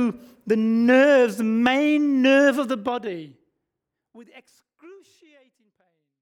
the nerves, the main nerve of the body, with excruciating pain